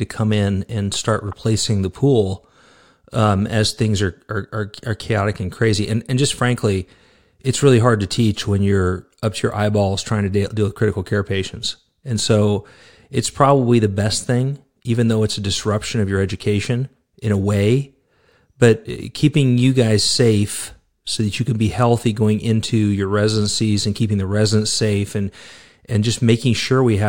to come in and start replacing the pool um, as things are, are, are are chaotic and crazy. And and just frankly, it's really hard to teach when you're up to your eyeballs trying to deal, deal with critical care patients. And so, it's probably the best thing, even though it's a disruption of your education in a way. But uh, keeping you guys safe so that you can be healthy going into your residencies and keeping the residents safe and and just making sure we